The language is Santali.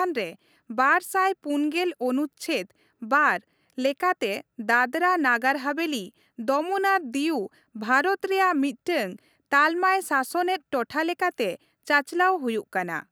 ᱨᱮ ᱵᱟᱨᱥᱟᱭ ᱯᱩᱱᱜᱮᱞ ᱚᱱᱩᱪᱪᱷᱮᱹᱫᱽ (᱒) ᱞᱮᱠᱟᱛᱮ ᱫᱟᱫᱽᱨᱟ, ᱱᱟᱜᱟᱨ ᱦᱟᱵᱷᱮᱹᱞᱤ, ᱫᱚᱢᱚᱱ ᱟᱨ ᱫᱤᱣ ᱵᱷᱟᱨᱚᱛ ᱨᱮᱭᱟᱜ ᱢᱤᱫᱴᱟᱝ ᱛᱟᱞᱢᱟᱭᱥᱟᱥᱚᱱᱮᱫ ᱴᱚᱴᱷᱟ ᱞᱮᱠᱟᱛᱮ ᱪᱟᱪᱞᱟᱣ ᱦᱩᱭᱩᱜᱼᱠᱟᱱᱟ ᱾